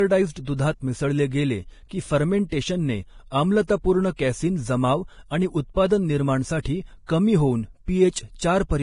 दुधात मिसळले गेले की फर्मे़टेशनने आम्लतापूर्ण कॅसिन जमाव आणि उत्पादन निर्माणसाठी कमी होऊन पीएच चार